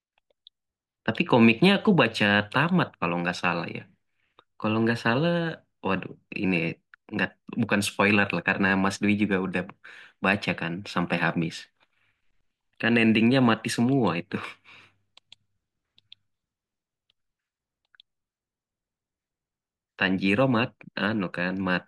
Tapi komiknya aku baca tamat kalau nggak salah ya. Kalau nggak salah, waduh, ini nggak bukan spoiler lah karena Mas Dwi juga udah baca kan sampai habis. Kan endingnya mati semua itu. Tanjiro mat, anu kan mati